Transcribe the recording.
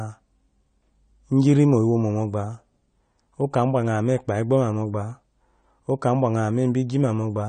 womo mogba, oko abwangha ma ma ekpayi igboma mogba oko abwangha ma ma ebi igyima mogba